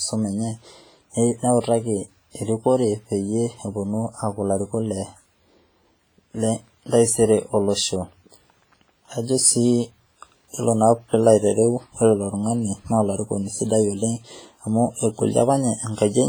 enkisuma enye neitaki erikore peyie epuonu aaku ilarikok le ntaisere olosho. ajo sii yiolo naa piilo aitereu, yiolo ilo tung'ani nolarikoni sidai oleng amu egolie apa ninye enkaji